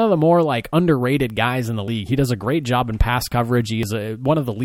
of the more like underrated guys in the league. He does a great job in pass coverage. He is a, uh, one of the